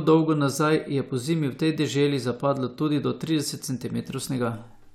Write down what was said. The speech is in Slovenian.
dolgo nazaj je pozimi v tej deželi zapadlo tudi do trideset centimetrov snega.